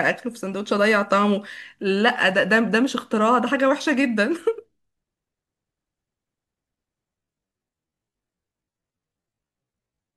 اكله في سندوتش اضيع طعمه لا ده ده ده مش اختراع ده حاجه وحشه جدا